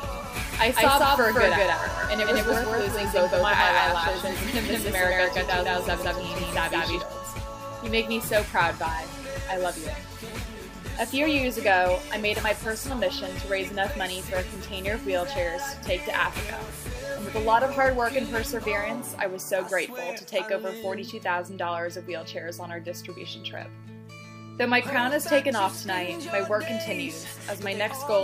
I sobbed for a good hour, and it was worth losing both of my eyelashes in front of Miss America 2017 Savvy Shields. You make me so proud, Vi. I love you. A few years ago, I made it my personal mission to raise enough money for a container of wheelchairs to take to Africa, with a lot of hard work and perseverance, I was so grateful to take over $42,000 of wheelchairs on our distribution trip. Though my crown is taken off tonight, my work continues, as my next goal